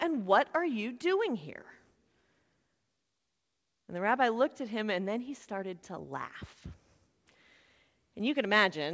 and what are you doing here? And the rabbi looked at him and then he started to laugh. And you can imagine